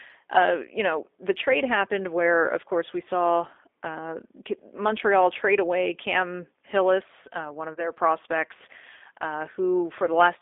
Uh, you know, the trade happened where, of course, we saw uh, Montreal trade away Cam Hillis, uh, one of prospects, uh, who for the last